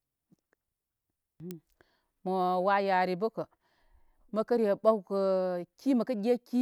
mowa yari bəkə məkə re bəwkə ki məkə ge ki